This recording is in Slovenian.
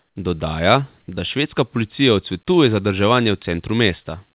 Dodaja, da švedska policija odsvetuje zadrževanje v centru mesta.